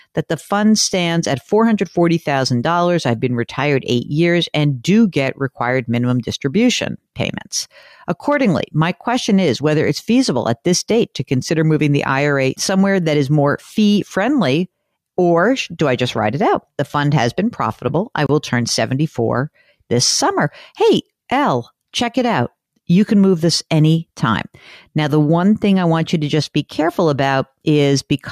that the fund stands at $440,000. I've been retired eight years and do get required minimum distribution payments. Accordingly, my question is whether it's feasible at this date to consider moving the IRA somewhere that is more fee friendly, or do I just ride it out? The fund has been profitable. I will turn 74 this summer. Hey, L, check it out. You can move this any time. Now, the one thing I want you to just be careful about is because